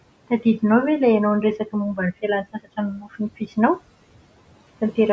Tadidinao ve ilay ianao niresaka momba ny fialan-tsasatra nofinofinofisinao? Tanterakao